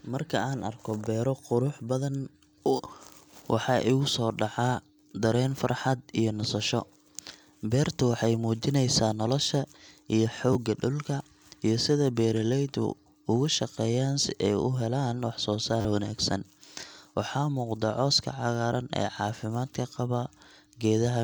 Marka aan arko beero qurux badan, waxaa igu soo dhaca dareen farxad iyo nasasho. Beertu waxay muujinaysaa nolosha iyo xoogga dhulka, iyo sida beeraleydu ugu shaqeeyaan si ay u helaan wax-soo-saar wanaagsan. Waxaa muuqda cawska cagaaran ee caafimaadka qaba, geedaha